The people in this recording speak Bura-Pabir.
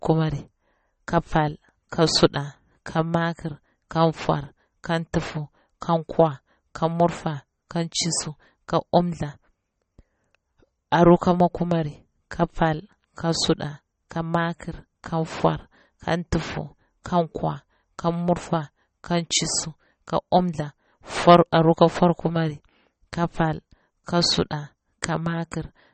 surkumari, ka pal, ka suɗa, ka makir, kan nfor, kan ntufu, kan nkwa, kan murfa, kan ncisu, ka umthla, aru ka makkumari, ka pal, ka suɗa, ka makir, kan nfor, kan ntufu, kan nkwa, kan murfa, kan ncisu, ka umthla, nfor aru kan nforkumari, ka pal, ka suɗa, ka makir,